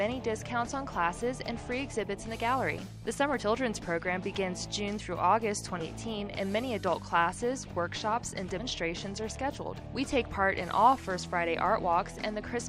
many discounts on classes and free exhibits in the gallery. The Summer Children's Program begins June through August 2018 and many adult classes, workshops, and demonstrations are scheduled. We take part in all First Friday art walks and the Christmas